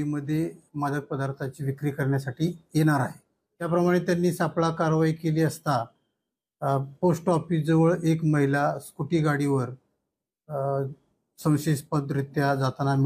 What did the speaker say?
भिवंडीमध्ये मादक पदार्थाची विक्री करण्यासाठी येणार आहे त्याप्रमाणे त्यांनी सापळा कारवाई केली असता पोस्ट ऑफिसजवळ एक महिला स्कूटी गाडीवर संशयस्पदरित्या जाताना